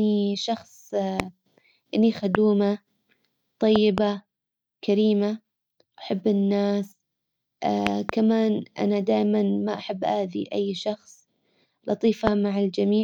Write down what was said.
اني شخص اني خدومة طيبة كريمة احب الناس كمان انا دايما ما احب آذي اي شخص لطيفة مع الجميع